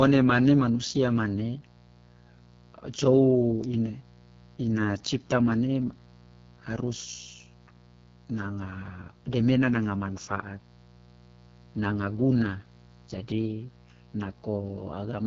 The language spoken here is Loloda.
ngone mane manusia mane jou ina cipta mane harus nanga demena nanga manfaat, nanga guna. Jadi nako agama